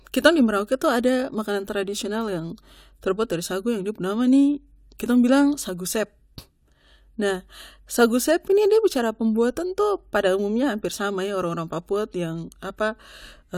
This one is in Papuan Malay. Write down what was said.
kitong di merauke tuh ada makanan tradisional yang terbuat dari sagu yang de pu nama nih kitong bilang sagu sep nah sagu sep nih de pucara pembuatan tuh pada umumnya hampir sama yah orang orang papua yang apa